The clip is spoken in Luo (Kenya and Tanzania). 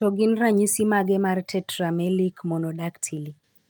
To gin ranyisi mage mar Tetramelic monodactyly?